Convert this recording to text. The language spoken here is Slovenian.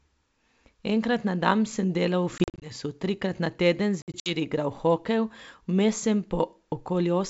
Enkrat na dan sem delal v fitnesu, trikrat na teden zvečer igral hokej, vmes sem po okoli